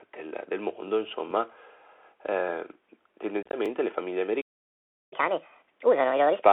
del, del, mondo, insomma, eh, tendenzialmente le famiglie americane usano i loro risparmi